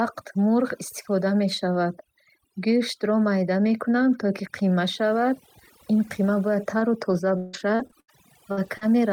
мурғ истифода мешавад. Гӯштро майда мекунанд, то ки қима шавад. Ин қима бояд тару тоза бошад ва каме